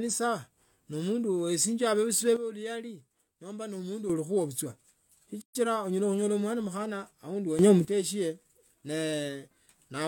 wesia bebuli luyali nomba nemundu alikhoyo muchwa sichila anyala khunyola mwana mukhana aundi wenya umetesie ne